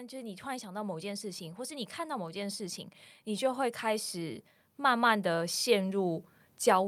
就是你突然想到某件事情，或是你看到某件事情，你就会开始慢慢的陷入焦虑。